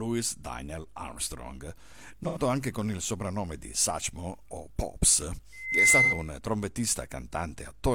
Louis Daniel Armstrong, noto anche con il soprannome di Satchmo o Pops, che è stato un trombettista, cantante, e attore